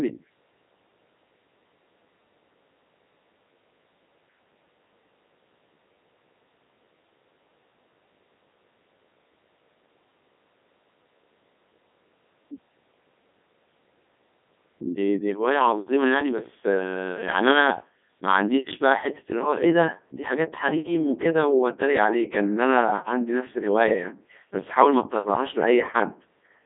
دي دي هواية عظيمة يعني بس آه يعني انا ما عنديش بقى حتة اللي هو ايه ده دي حاجات حريم وكده واتريق عليه كان ان انا عندي نفس الهواية يعني بس حاول ما تطلعهاش لأي حد